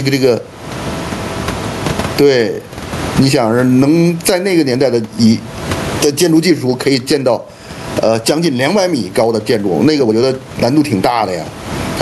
个这个对，你想是能在那个年代的一的建筑技术可以建到呃将近两百米高的建筑，那个我觉得难度挺大的呀，它